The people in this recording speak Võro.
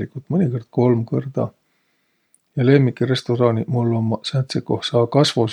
hariligult, mõnikõrd kolm kõrda. Ja lemmikrestoraaniq mul ommaq sääntseq, koh saa